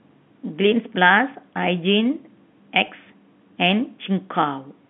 Cleanz Plus Hygin X and Gingko